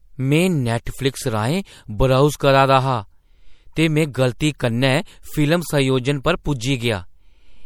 मैं नैट्टफ़्लिक्स राहें ब्राउज़ करा दा हा, ते मैं गलती कन्नै फिल्म संयोजन पर पुज्जी गेआ।